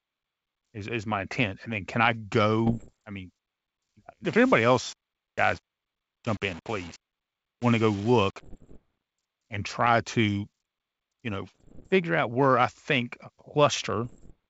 Is is my intent, and then can I go? I mean, if anybody else, guys, jump in, please. Want to go look and try to, you know, figure out where I think a cluster